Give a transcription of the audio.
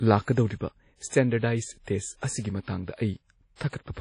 ꯂꯥꯛꯀꯗꯧꯔꯤꯕ standardize test ꯑꯁꯤꯒꯤ ꯃꯇꯥꯡꯗ ꯑꯩ ꯊꯀꯠꯄ